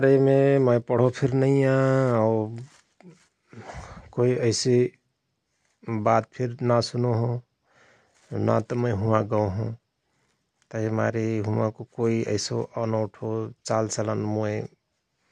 बारेमे मय पढो फिर नैया और कोइ ऐसि बात फिर ना सुनो हओ । नत मय हुआ गओ हओं । तहि मारे हुंवाको कोइ एैसो अनौठो चालचलन मोय